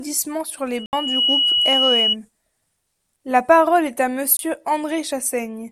(Applaudissements sur les bancs du groupe REM.) La parole est à Monsieur André Chassaigne.